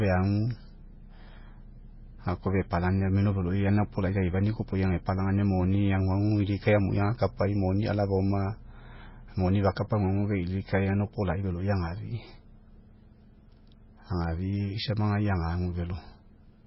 feagu, gakoa fepalagania, mino veloi, egainai opolai, laifania koa opoi age palagania, mani aguagu, ilikae amul agakapai, moni alafaoma, moni fakapa, aguagu feilikae, againa apolai veloi agafia. Agofi'i samagai agu velo.